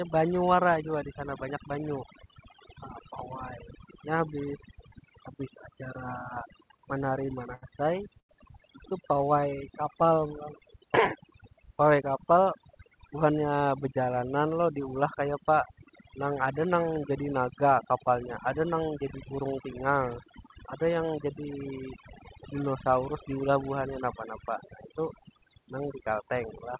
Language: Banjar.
banyu wara jua di sana. Banyak banyu. Nah pawai, nya habis- habis acara menari manasai habis tu pawai kapal pulang. Pawai kapal buhannya bejalanan lo, diulah kayapa, nang ada nang jadi naga kapalnya. Ada nang jadi burung tingang, ada nang jadi dinosaurus diulah buhannya napa- napa. Nah itu nang di kalteng lah.